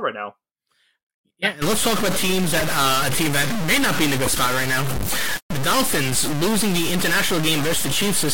right now. Yeah, and let's talk about teams that uh, a team that may not be in a good spot right now. The Dolphins losing the international game versus the Chiefs this